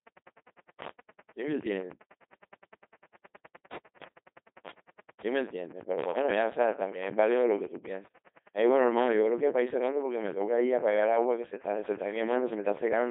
¿Sí me entiendes? Sí me entiendes, pero bueno, ya, o sea, también es válido lo que tú piensas. ahí bueno, hermano, yo creo que para ir cerrando porque me toca ahí apagar el agua que se está, se está quemando, se me está secando.